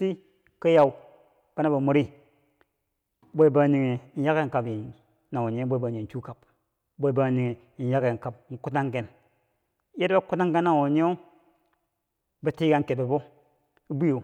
yau nabi morkanghe bwe bangjinghe yaken kambi bwe bangjinghe yaken kambi kutanghe yarda bou kutanghe nawo nyee boii tikanghe kebibeu